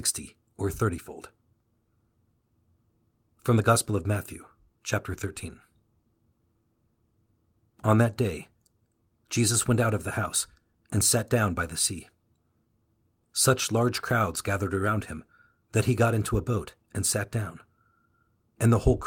sixty or thirtyfold. From the Gospel of Matthew, chapter 13. On that day, Jesus went out of the house and sat down by the sea. Such large crowds gathered around him that he got into a boat and sat down, and the whole